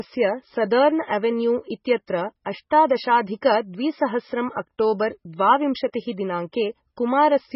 southern avenue इत्यत्र अष्टादशाधिक द्विसहस्रं अक्टोबर् द्वाविंशतिः दिनाङ्के कुमारस्य